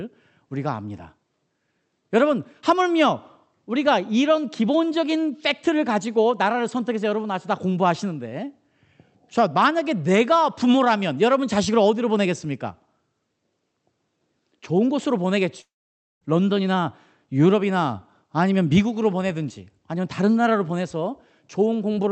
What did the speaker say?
우리가 압니다. 여러분 하물며 우리가 이런 기본적인 팩트를 가지고 나라를 선택해서 여러분 아주 다 공부하시는데 자 만약에 내가 부모라면 여러분 자식을 어디로 보내겠습니까? 좋은 곳으로 보내겠죠. 런던이나 유럽이나 아니면 미국으로 보내든지 아니면 다른 나라로 보내서 좋은 공부를